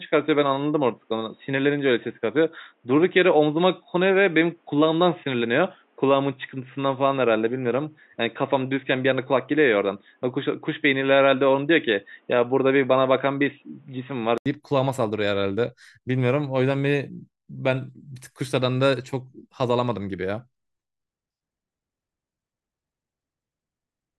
çıkartıyor. Ben anladım artık onu. Sinirlenince öyle ses çıkartıyor. Durduk yere omzuma konuyor ve benim kulağımdan sinirleniyor. Kulağımın çıkıntısından falan herhalde bilmiyorum. Yani kafam düzken bir anda kulak geliyor ya oradan. O Kuş, kuş beyniyle herhalde onu diyor ki ya burada bir bana bakan bir cisim var deyip kulağıma saldırıyor herhalde. Bilmiyorum. O yüzden beni ben bir tık kuşlardan da çok haz alamadım gibi ya.